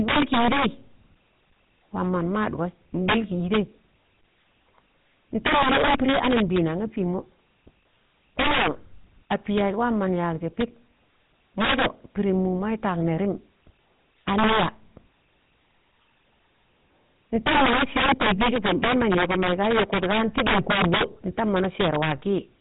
nɓal kịịdaị waam mọn mọdgọ nbal kị ịdẹị ntam mọna ụn pịdịị anambẹẹna n'ga pịmọ kwanaṇ apị yas wam mo̱n yag sẹ pịp majọ pịdịm mụmọ wai taag nẹrịm a nẹẹ yaa, n'tam mọna sịyan tẹl pịị zu pọn ɓ̣aan mọs nẹgọ mọs ga yokot gan tiḍam kọbgọ ntam mọna sẹr waa kịị